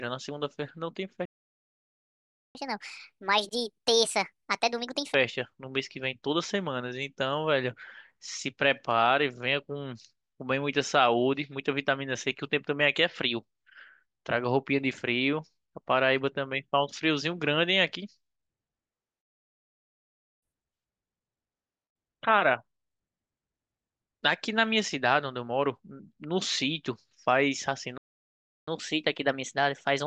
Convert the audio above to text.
na segunda-feira não tem festa não, mas de terça até domingo tem festa, no mês que vem todas as semanas. Então, velho, se prepare, venha com, com bem muita saúde, muita vitamina C, que o tempo também aqui é frio. Traga roupinha de frio. A Paraíba também faz um friozinho grande, hein, aqui. Cara, aqui na minha cidade onde eu moro, no sítio, faz assim, no sítio aqui da minha cidade faz